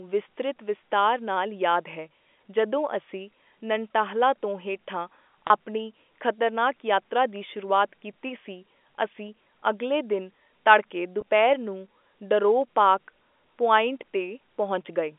ਵਿਸਤ੍ਰਿਤ ਵਿਸਤਾਰ ਨਾਲ ਯਾਦ ਹੈ ਜਦੋਂ ਅਸੀਂ ਨਨਟਾਹਲਾ ਤੋਂ ਹੇਠਾਂ ਆਪਣੀ ਖਤਰਨਾਕ ਯਾਤਰਾ ਦੀ ਸ਼ੁਰੂਆਤ ਕੀਤੀ ਸੀ ਅਸੀਂ ਅਗਲੇ ਦਿਨ ਤੜਕੇ ਦੁਪਹਿਰ ਨੂੰ ਡਰੋਅ ਪਾਕ ਪੁਆਇੰਟ 'ਤੇ ਪਹੁੰਚ ਗਏ